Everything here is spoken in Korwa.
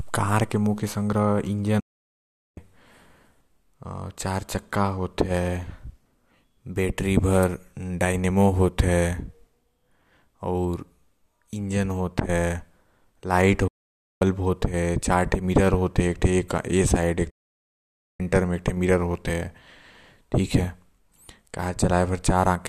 कार के मुख्य संग्रह इंजन चार चक्के हो गइस आऊ बैटरी डायनेमो हो गइस साथ हे साथ ओकर बोनट हो गाइस। आऊ लाइट आऊ चार गो मिरर